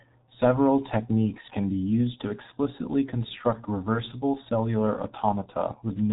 Several techniques can be used to explicitly construct reversible cellular automata with